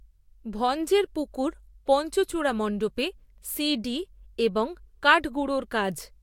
ভঞ্জের পুকুর পঞ্চচূড়া মণ্ডপে সি ডি এবং কাঠগুঁড়োর কাজ